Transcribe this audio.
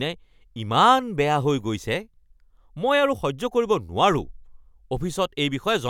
দিনে ইমান বেয়া হৈ গৈছে। মই আৰু সহ্য কৰিব নোৱাৰোঁ, অফিচত এই বিষয়ে